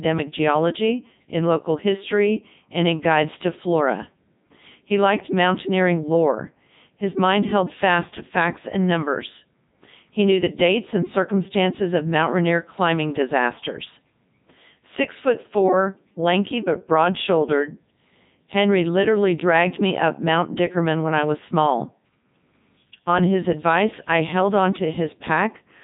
academic geology, in local history, and in guides to flora. He liked mountaineering lore. His mind held fast to facts and numbers. He knew the dates and circumstances of Mount Rainier climbing disasters. Six foot four, lanky but broad shouldered, Henry literally dragged me up Mount Dickerman when I was small. On his advice, I held on to his pack